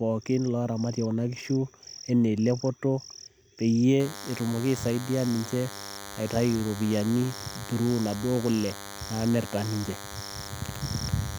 pooki oramatie kuna kishu aa elepoto pee etumoki aisaidia egira amir kule enye.